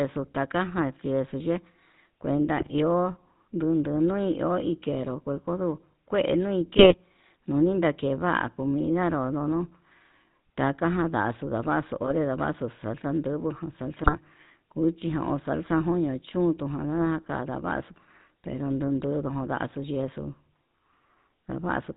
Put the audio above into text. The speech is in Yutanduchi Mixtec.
yexo taka chí yexuu ye'e kuenta iho tundu nui iho inguero kueko nduu kue nui ke'e nuni ndakeva comida ndodo nuu taka na'a nda'axu ndavaxu onré ndavaxu salsa ndubu jun salsa kuchi o salsa koño chondo ján kadavaxuu vee nro ndudu nundaxu yexuu ndavaxu